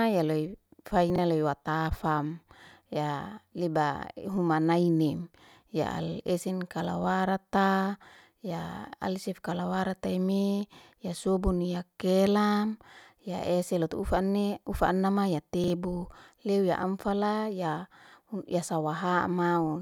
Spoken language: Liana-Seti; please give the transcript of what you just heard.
ya loy fainale matafam ya iba ei humanainim ya hal esen kala warata ya ai sef kala warata ime ya subun ya kelam ya ese lotu ufa anin, ufa anama ya tebu leu ya am fala, ya sawaha maun,